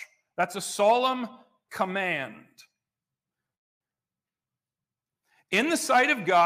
That's a solemn command. In the sight of